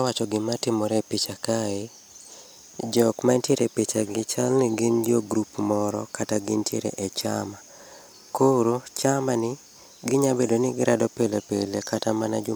wacho gimatimore e picha kae, jok mantiere e pichagi chalni gin jogrup moro kata gintiere e chama. Koro chamani, ginyalo bedo ni girado pilepile kata mana